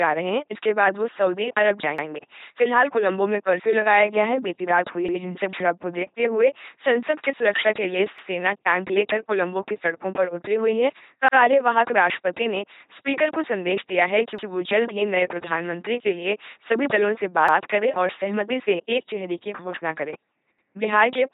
जा रहे हैं इसके बाद वो सऊदी अरब जाएंगे फिलहाल कोलंबो में कर्फ्यू लगाया गया है बीती रात हुई हिंसक झड़प को देखते हुए संसद की सुरक्षा के लिए सेना टैंक लेकर कोलंबो की सड़कों पर उतरी हुई है कार्यवाहक राष्ट्रपति ने स्पीकर को संदेश दिया है कि वो जल्द ही नए प्रधानमंत्री के लिए सभी दलों से बात करे और सहमति से एक चेहरे की घोषणा करे बिहार के